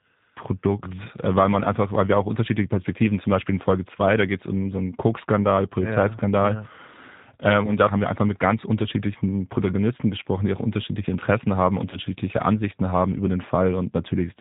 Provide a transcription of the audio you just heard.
Produkt, mhm. äh, weil man einfach, weil wir auch unterschiedliche Perspektiven, zum Beispiel in Folge 2, da geht es um so einen Koks-Skandal, Polizeiskandal. Ja, ja. Ähm, und da haben wir einfach mit ganz unterschiedlichen Protagonisten gesprochen, die auch unterschiedliche Interessen haben, unterschiedliche Ansichten haben über den Fall. Und natürlich ist